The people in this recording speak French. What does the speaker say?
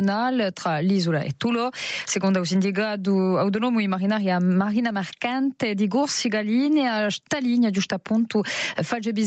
meridionale tra l'isola e Tulo secondo il sindicato autonomo marinari marinaria Marina Marcante di Gorsiga linea sta linea giusto appunto fa